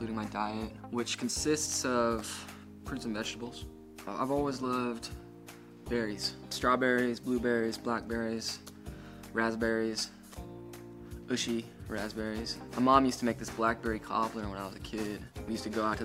including my diet, which consists of fruits and vegetables. I've always loved berries. Strawberries, blueberries, blackberries, raspberries, ushy raspberries. My mom used to make this blackberry cobbler when I was a kid. We used to go out to